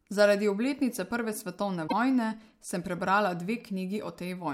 Zaradi obletnice prve svetovne vojne sem prebrala dve knjigi o tej